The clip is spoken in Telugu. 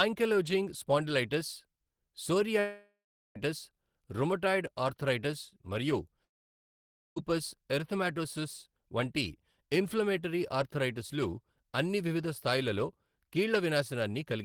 ankylosing spondylitis, psoriatic arthritis, rheumatoid arthritis మరియు లూపస్ ఎరిథెమాటోసస్ వంటి ఇన్ఫ్లమేటరీ ఆర్థరైటిస్లు అన్నీ వివిధ స్థాయిలలో కీళ్ళ వినాశనాన్ని